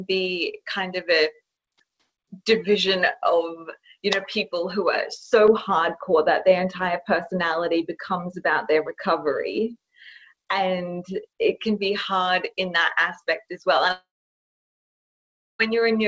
be kind of a division of you know people who are so hardcore that their entire personality becomes about their recovery and it can be hard in that aspect as well. And when you're in